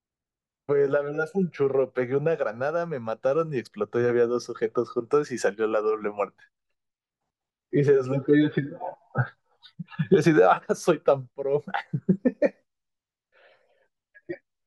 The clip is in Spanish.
Pues la verdad fue un churro, pegué una granada, me mataron y explotó y había dos sujetos juntos y salió la doble muerte. Y se los yo así, yo así de, ah, soy tan pro.